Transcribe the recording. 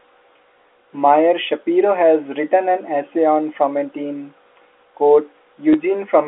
Meyer Schapiro has written an essay on Fromentin, "Eugene